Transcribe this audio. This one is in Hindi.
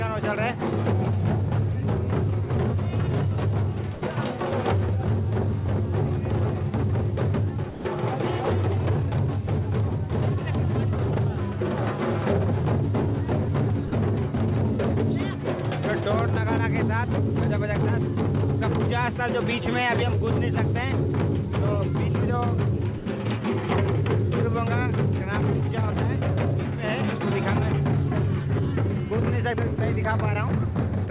गान चल रहे डोर लगाना के साथ बजा बजा के साथ पूजा स्थल जो बीच में अभी हम घुस नहीं सकते हैं तो बीच में जो पूजा होता है इसमें है उसको दिखाना है नहीं नहीं दिखा पा रहा हूँ तो